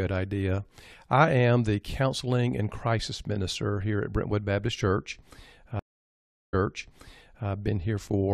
idea. I am the counseling and crisis minister here at Brentwood Baptist Church. I've been here for